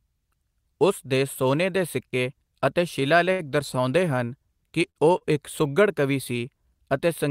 ਉਸ ਦੇ ਸੋਨੇ ਦੇ ਸਿੱਕੇ ਅਤੇ ਸ਼ਿਲਾਲੇਖ ਦਰਸਾਉਂਦੇ ਹਨ ਕਿ ਉਹ ਇੱਕ ਸੁਘੜ ਕਵੀ ਸੀ ਅਤੇ